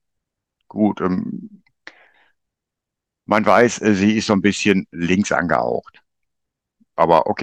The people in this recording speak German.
Gut, ähm, man weiß, äh, sie ist so ein bisschen links angehaucht, aber